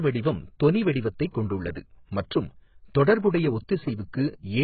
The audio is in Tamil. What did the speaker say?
வடிவம் தொனி வடிவத்தைக் கொண்டுள்ளது மற்றும் தொடர்புடைய ஒத்திசைவுக்கு